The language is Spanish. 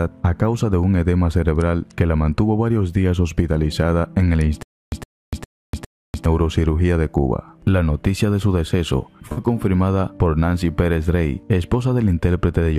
edad a causa de un edema cerebral que la mantuvo varios días hospitalizada en el Instituto Neurocirugía de Cuba. La noticia de su deceso fue confirmada por Nancy Pérez Rey, esposa del intérprete de